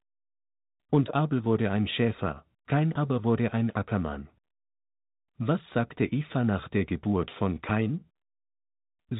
Und Abel wurde ein Schäfer, Kain aber wurde ein Ackermann. Was sagte Eva nach der Geburt von Kain? Sie